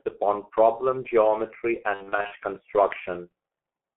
upon problem geometry and mesh construction.